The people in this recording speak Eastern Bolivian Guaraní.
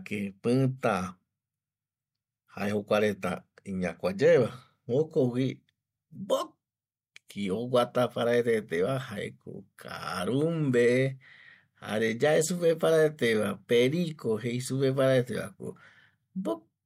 kepita jae jokua reta iñakuayeva jokogui mboki oguata paraeteteva jaeko karumbe jare yae supe paraeteva perico jeisupe paraete vako mboki